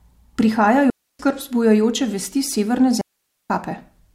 Prihajajo skrb vzbujajoče vesti s severne kape.